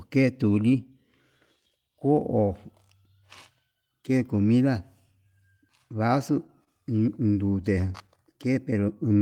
ketuni ko'o ke comida vaso uun uun ndute, ke pero